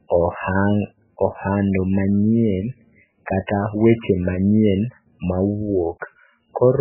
ohando manyien, kata weche manyien mawuok. Koro